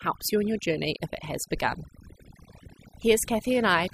helps you on your journey if it has begun. Here's Cathy and I